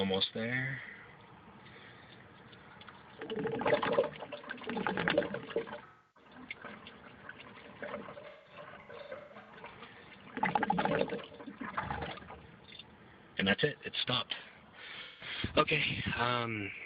Almost there. And that's it. It stopped. Okay. Um,